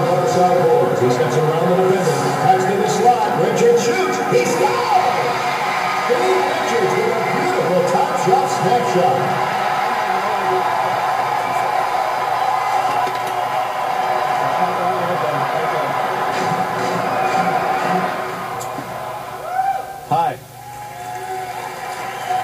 snapshot.